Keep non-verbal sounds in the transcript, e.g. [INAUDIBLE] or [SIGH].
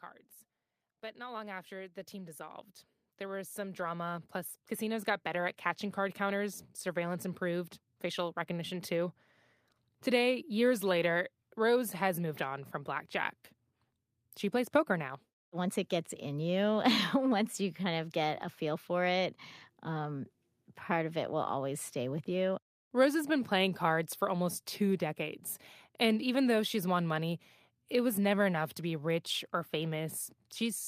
cards. But not long after, the team dissolved. There was some drama, plus, casinos got better at catching card counters, surveillance improved, facial recognition too. Today, years later, Rose has moved on from blackjack. She plays poker now. Once it gets in you, [LAUGHS] once you kind of get a feel for it, um, part of it will always stay with you. Rose has been playing cards for almost two decades, and even though she's won money, it was never enough to be rich or famous. She's